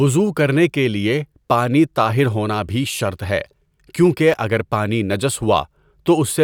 وضوء کرنے کے لیے پانی طاہر ہونا بھی شرط ہے، کیونکہ اگر پانی نجس ہوا تو اس سے